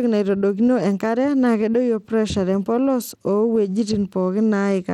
naitodoikino enkare naa kedoyio presha tempolos oo wueijitin pookin neiika.